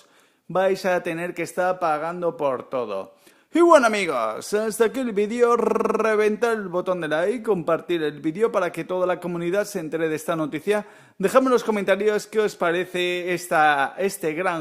Vais a tener que estar pagando por todo. Y bueno amigos, hasta aquí el vídeo, reventa el botón de like, compartir el vídeo para que toda la comunidad se entere de esta noticia. Dejadme en los comentarios qué os parece esta, este gran